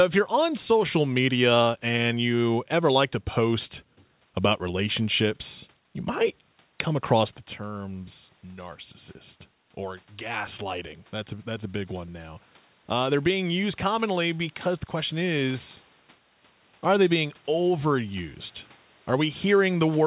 if you're on social media and you ever like to post about relationships, you might come across the terms narcissist or gaslighting. That's a, that's a big one now. Uh, they're being used commonly because the question is are they being overused? Are we hearing the